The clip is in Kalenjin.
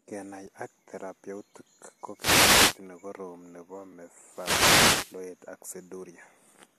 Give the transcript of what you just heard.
Kenai ak therapeutic ko kessit ne korom nebo mevaloate aciduria.